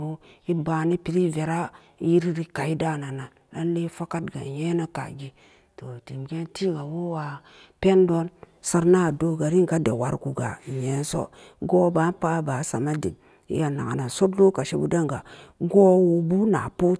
eba'an epiri vera yiri-ri kaida'an nan lallai fakaktga en-nyena kagito dim geentiga woo-wa pendon saranan adogarin kade warikoga nyeso goo ba'an pag aban samadim iya naganan so lokacibu denga goo-woo bu napote.